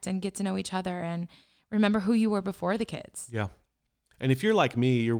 and get to know each other and remember who you were before the kids? Yeah. And if you're like me, you're